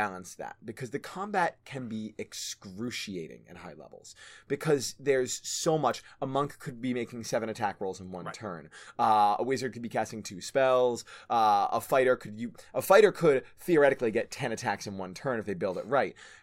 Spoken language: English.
balance that? Because the combat can be excruciating at high levels because there's so much. A monk could be making seven attack rolls in one right. turn. Uh, a wizard could be casting two spells. Uh, a fighter could you a fighter could theoretically get ten attacks in one turn if they build it right.